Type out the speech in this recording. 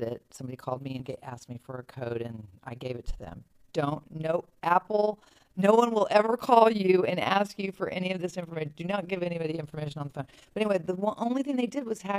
it. Somebody called me and asked me for a code, and I gave it to them. Don't no Apple. No one will ever call you and ask you for any of this information. Do not give anybody information on the phone. But anyway, the one, only thing they did was hack